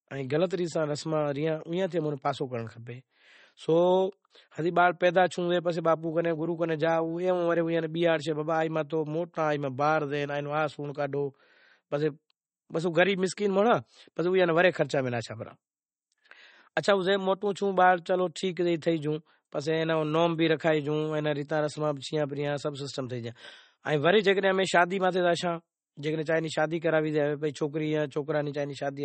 ششیاں ناں